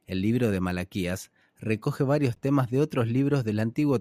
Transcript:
El libro de Malaquías recoge varios temas de otros libros del Antiguo